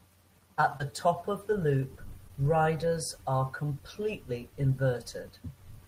At the top of the loop, riders are completely inverted.